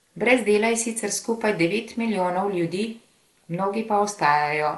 Brez dela je sicer skupaj devet milijonov ljudi, mnogi pa ostajajo